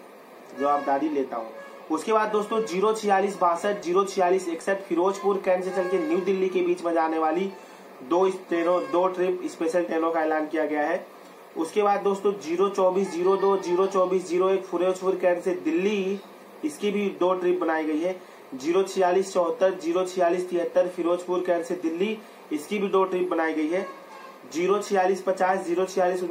जवाबदारी लेता हूँ उसके बाद दोस्तों जीरो छियालीस बासठ जीरो छियालीस इकसठ फिरोजपुर कैंट से चल के न्यू दिल्ली के बीच में जाने वाली दो ट्रेनों दो ट्रिप स्पेशल ट्रेनों का ऐलान किया गया है उसके बाद दोस्तों जीरो चौबीस जीरो दो जीरो चौबीस जीरो एक फिरोजपुर कैंट से दिल्ली इसकी भी दो ट्रिप बनाई गई है जीरो छियालीस चौहत्तर जीरो छियालीस तिहत्तर फिरोजपुर कैंट से दिल्ली इसकी भी दो ट्रिप बनाई गई है जीरो छियालीस पचास जीरो छियालीस